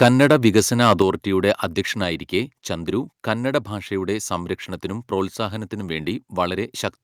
കന്നഡ വികസന അതോറിറ്റിയുടെ അധ്യക്ഷനായിരിക്കെ ചന്ദ്രു കന്നഡ ഭാഷയുടെ സംരക്ഷണത്തിനും പ്രോത്സാഹനത്തിനും വേണ്ടി വളരെ